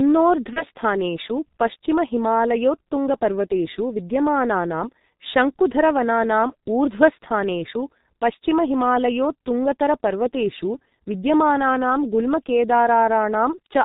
निम्नोर्ध्वस्थानेषु पश्चिमहिमालयोत्तुङ्गपर्वतेषु विद्यमानानां शङ्कुधरवनानाम् ऊर्ध्वस्थानेषु पश्चिमहिमालयोत्तुङ्गतरपर्वतेषु विद्यमानानां गुल्मकेदाराराणां च